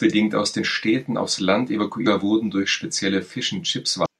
Kriegsbedingt aus den Städten aufs Land evakuierte Bürger wurden durch spezielle Fish-’n’-Chips-Wagen